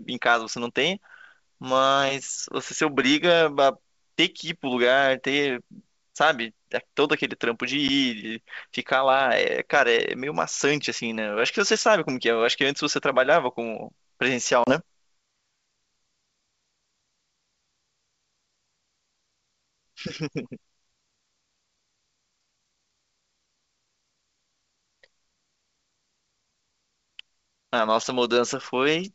em casa você não tenha, mas você se obriga a ter que ir pro lugar, ter, sabe, é todo aquele trampo de ir, de ficar lá. É, cara, é meio maçante, assim, né? Eu acho que você sabe como que é. Eu acho que antes você trabalhava com presencial, né? A nossa mudança foi